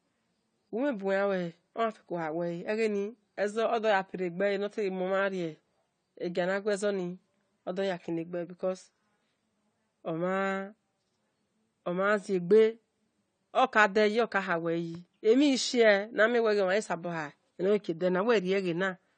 wimhen bu we yanluehen oyanfeko hawele egheni odoyezo kine gbele enotedo guezo yeze kine-egbele emhin shi-namien we omhan sesaha osa wifekorieghena